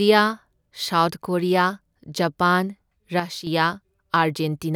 India, South Korea, Japan, Russia, Argentina.